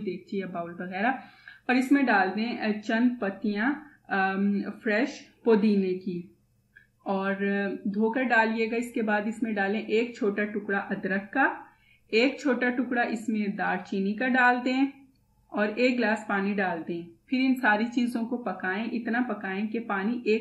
देखिए या बाउल वगैरह और इसमें डाल दें चंद पत्तियां पत्तियां फ्रेश पुदीने की और धोकर डालिएगा इसके बाद इसमें डालें एक छोटा टुकड़ा अदरक का एक छोटा टुकड़ा इसमें दालचीनी का डाल दें और एक गिलास पानी डाल दें फिर इन सारी चीजों को पकाएं इतना पकाएं कि पानी